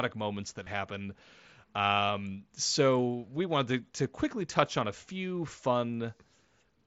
moments that happen. Um, so we wanted to, to, quickly touch on a few fun